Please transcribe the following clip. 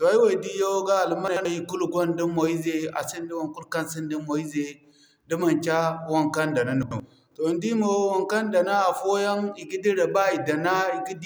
aiwo diyayaŋ ga almaney kulu gonda mo ize, a sinda wankan sinda mo ize da manci wankan dana no. Toh nidi mo wankan dana afooyaŋ iga dira ba i dana, iga di